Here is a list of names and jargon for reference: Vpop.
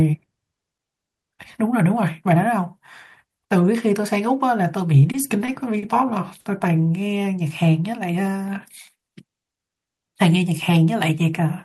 đúng rồi đúng rồi bài đó đâu từ cái khi tôi sang Úc á, là tôi bị disconnect với Vpop rồi tôi toàn nghe nhạc Hàn với lại uh, toàn nghe nhạc Hàn với lại nhạc uh,